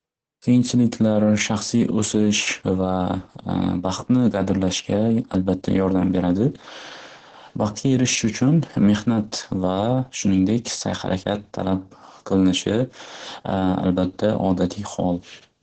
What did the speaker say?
Qiyinchiliklar shaxsiy o'sish va baxtni qadrlashga albatta yordam beradi. Baxtga erishish uchun mehnat va shuningdek sa'y-harakat talab qilinishi albatta odatiy hol.